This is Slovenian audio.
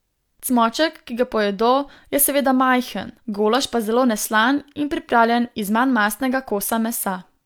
Cmoček, ki ga pojedo, je seveda majhen, golaž pa zelo neslan in pripravljen iz manj mastnega kosa mesa.